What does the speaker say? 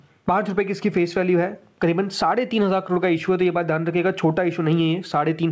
पाँच रुपये की इसकी फेस वैल्यू है करीबन साढ़े तीन हज़ार करोड़ का इशू है तो ये बात ध्यान रखिएगा छोटा इशू नहीं है ये साढ़े तीन